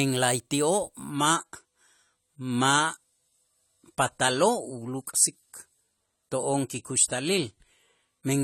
men la'ayti'oo' ma' ma' pataloo' uluk'sik to'on kikuxtalil, men